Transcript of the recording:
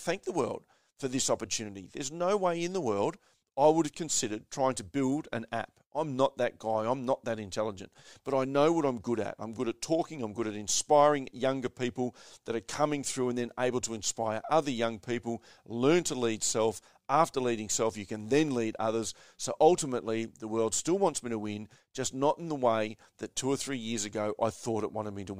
thank the world for this opportunity. There's no way in the world I would have considered trying to build an app I'm not that guy. I'm not that intelligent. But I know what I'm good at. I'm good at talking. I'm good at inspiring younger people that are coming through and then able to inspire other young people. Learn to lead self. After leading self, you can then lead others. So ultimately, the world still wants me to win, just not in the way that two or three years ago I thought it wanted me to